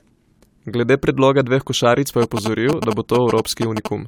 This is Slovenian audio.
Glede predloga dveh košaric pa je opozoril, da bo to evropski unikum.